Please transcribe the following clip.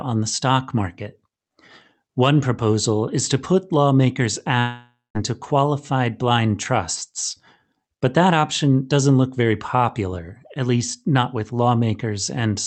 on the stock market. One proposal is to put lawmakers' into qualified blind trusts, but that option doesn't look very popular, at least not with lawmakers and